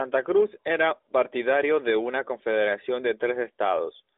Santa Cruz era partidario de una confederación de tres estados: